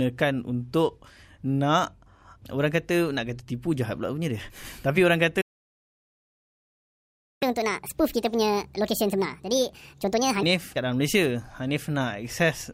gunakan untuk nak Orang kata nak kata tipu jahat pula punya dia. Tapi orang kata untuk nak spoof kita punya location sebenar. Jadi contohnya Hanif kat dalam Malaysia, Hanif nak access